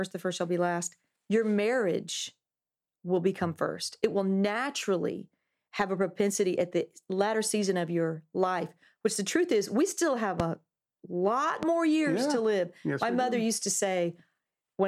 the first shall be last, your marriage will become first. It will naturally have a propensity at the latter season of your life, which the truth is, we still have a lot more years yeah. to live. Yes, My mother do. used to say, when